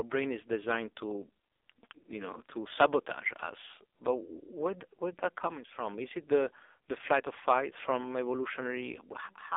brain is designed to you know to sabotage us but where th- where that coming from is it the the flight or fight from evolutionary how, how